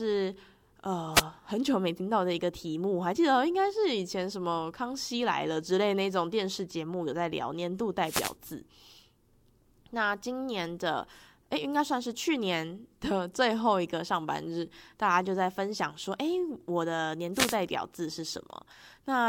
是。呃，很久没听到的一个题目，还记得应该是以前什么《康熙来了》之类那种电视节目有在聊年度代表字。那今年的，哎，应该算是去年的最后一个上班日，大家就在分享说，哎，我的年度代表字是什么？那